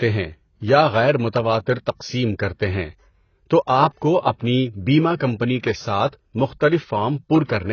ہیں یا غیر متواتر تقسیم کرتے ہیں، تو آپ کو اپنی بیمہ کمپنی کے ساتھ مختلف فارم پُر کرنے